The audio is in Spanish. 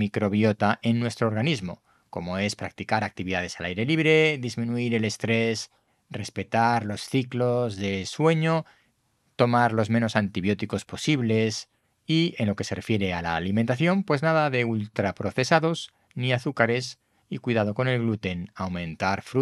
microbiota en nuestro organismo, como es practicar actividades al aire libre, disminuir el estrés, respetar los ciclos de sueño tomar los menos antibióticos posibles y, en lo que se refiere a la alimentación, pues nada de ultraprocesados ni azúcares y cuidado con el gluten, aumentar